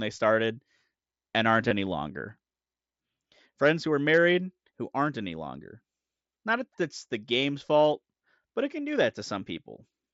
they started and aren't any longer. Friends who are married who aren't any longer. Not that it's the game's fault, but it can do that to some people.